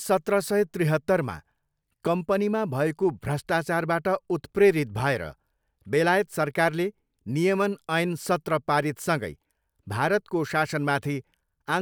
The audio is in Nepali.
सत्र सय त्रिहत्तरमा कम्पनीमा भएको भ्रष्टाचारबाट उत्प्रेरित भएर बेलायत सरकारले नियमन ऐन सत्र पारित सँगै भारतको शासनमाथि